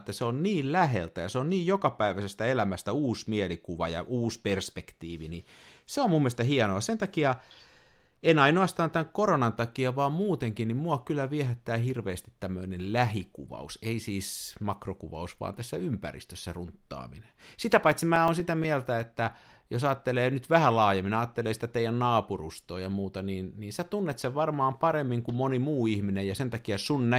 että se on niin läheltä ja se on niin jokapäiväisestä elämästä uusi mielikuva ja uusi perspektiivi, niin se on mun mielestä hienoa. Sen takia en ainoastaan tämän koronan takia, vaan muutenkin, niin mua kyllä viehättää hirveästi tämmöinen lähikuvaus, ei siis makrokuvaus, vaan tässä ympäristössä runttaaminen. Sitä paitsi mä oon sitä mieltä, että jos ajattelee nyt vähän laajemmin, ajattelee sitä teidän naapurustoa ja muuta, niin, niin sä tunnet sen varmaan paremmin kuin moni muu ihminen, ja sen takia sun